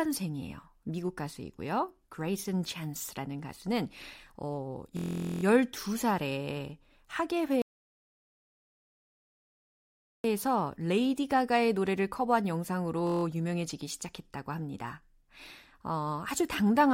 미국 가수이고요. Grayson Chance라는 가수는 어, 12살에 학예회에서 레이디 가가의 노래를 커버한 영상으로 유명해지기 시작했다고 합니다. 어, 아주 당당하고